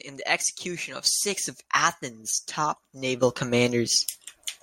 in the execution of six of Athens's top naval commanders.